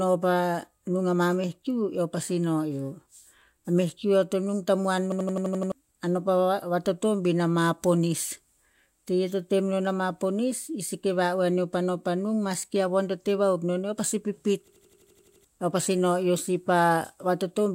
no pa nung ama moi kiu, eo pasi no eo. Meh kiu eo to nung tamuan no a no pa va- vatotobin ama ponis. Eteia to teh merer ama ponis, i seke va'oeh aneo pa no pa nung maski a von to teh vahuk non eo pasi pipit Eo pasi no eo si pa vatotobin